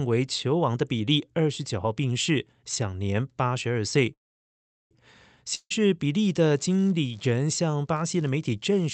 为球王的比利，二十九号病逝，享年八十二岁。先是比利的经理人向巴西的媒体证实了比利的去